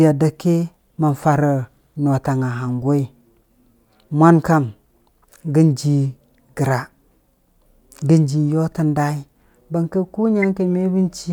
dəg ki mən farə notang a hangʊwi, mwan kam gən ji gərra, gən jii yotən daai, bərka kʊ nyəngkə me bən chii